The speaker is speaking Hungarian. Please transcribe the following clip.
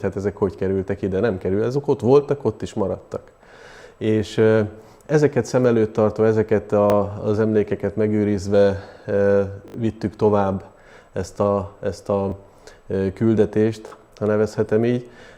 hát ezek hogy kerültek ide. Nem kerül, ezek ott voltak, ott is maradtak. És ezeket szem előtt tartva, ezeket a, az emlékeket megőrizve vittük tovább ezt a, ezt a küldetést, ha nevezhetem így,